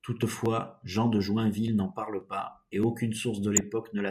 Toutefois Jean de Joinville n'en parle pas, et aucune source de l'époque ne